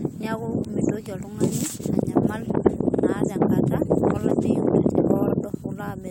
Neeku mintoki oltung'ani anyamal naa tenkata olameyu oodo, kula